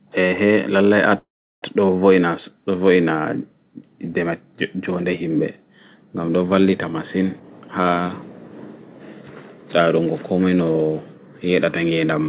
Eee lallai art ɗo wo'in jonɗe himɓe masin ngam ɗo wallita masin haa tsarungo komoi no yeɗata ngeɗam